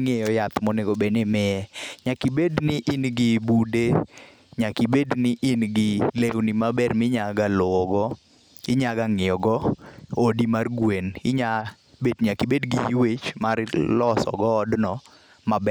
ingéyo yath ma onego bed ni imiye. Nyaka ibed ni in gi bude, nyaka ibed ni in gi lewni maber minyalo ga inyaga ngíyogo odi mar gwen. Inya bet, nyaka ibed gi ywech, mar loso go odno maber.